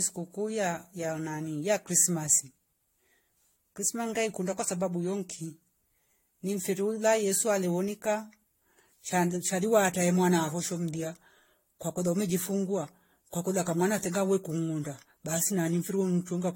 skukuu ya- yanani ya krismasi krisma ngaikunda kwasabau yonki ni mferura yesu aliwonika chandu charuwaatae mwana vo shomdia kwakola umejifungua kwa kola ka mwana tenga wekunkunda basi nani mfirwe wunchunga